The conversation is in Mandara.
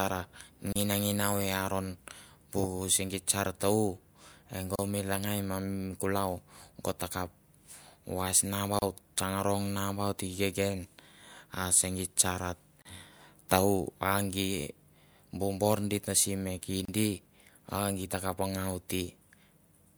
sar a nginanginau i aron bu se geit sar ta- u, mi langai ma mi kulau go ta kap mas nambaut, tsang rong nambaut i gege, a se geit sar ta- u gi bu bor di te si me kindi a git takap ngau te.